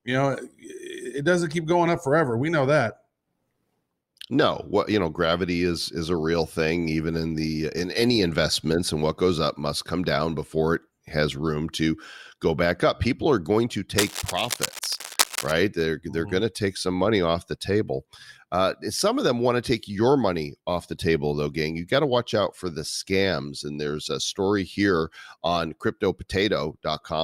you know, it, it doesn't keep going up forever. We know that. No, what you know, gravity is is a real thing, even in the in any investments, and what goes up must come down before it has room to go back up. People are going to take profits right? They're they're mm-hmm. going to take some money off the table. Uh, some of them want to take your money off the table, though, gang. You got to watch out for the scams. And there's a story here on CryptoPotato.com,